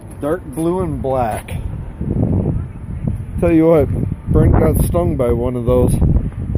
dark blue and black. Tell you what, Brent got stung by one of those.